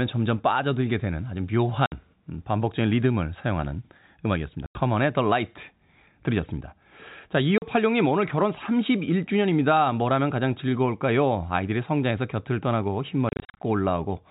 점점 빠져들게 되는 아주 묘한 음, 반복적인 리듬을 사용하는 음악이었습니다. 커먼의 더 라이트 들으셨습니다. 자, 2586님 오늘 결혼 31주년입니다. 뭐라면 가장 즐거울까요? 아이들이 성장해서 곁을 떠나고 흰머리가 자꾸 올라오고